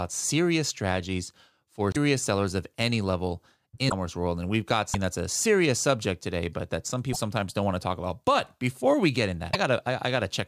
serious strategies for serious sellers of any level in commerce world. And we've got something that's a serious subject today, but that some people sometimes don't want to talk about. But before we get in that, gotta, I, gotta check